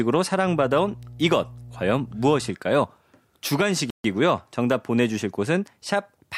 음식으로 사랑받아온 이것 과연 무엇일까요? 주간식이고요. 정답 보내주실 곳은 샵